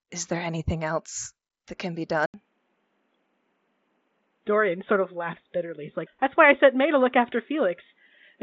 is there anything else that can be done? Dorian sort of laughs bitterly. He's like, That's why I sent May to look after Felix.